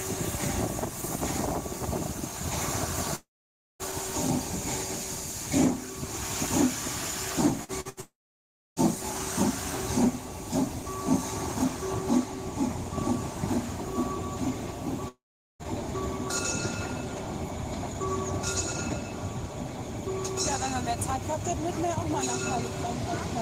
mehr Zeit gehabt hätten, hätten wir auch mal nach Kali können.